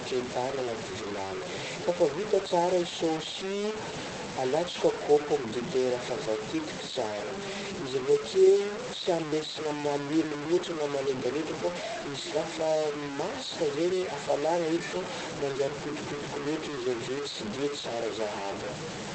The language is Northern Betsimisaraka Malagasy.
sakay tagny anaty vilagny, ka fa vita tsara saosy io alatsaka akao pomme de terra efa voatetiky tsara izy avy eo koa tsy ambesagna malemy lôatra na maleda lôatra fô, fa izy ka efa masaka zegny efa alagna ety fô manjary potipotika lôatra izy avy eo tsy dia tsara zahavagna.